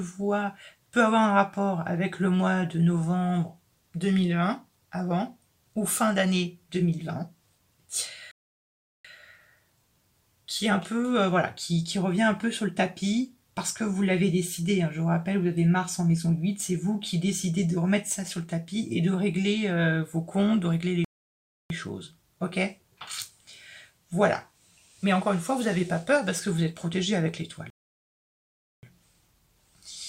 vois, peut avoir un rapport avec le mois de novembre 2020, avant, ou fin d'année 2020, qui un peu, euh, voilà, qui, revient un peu sur le tapis parce que vous l'avez décidé. Hein. je vous rappelle, vous avez Mars en maison 8, c'est vous qui décidez de remettre ça sur le tapis et de régler euh, vos comptes, de régler les choses. Ok Voilà. Mais encore une fois, vous n'avez pas peur parce que vous êtes protégé avec l'étoile.